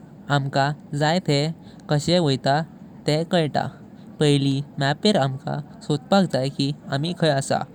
आमका जाई थाय कशे वैता तेह कायत। पहिली मपिर आमका सोडपक जाई कि आमी खाय आसा।